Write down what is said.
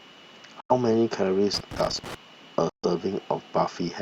how many calories does a serving of Barfi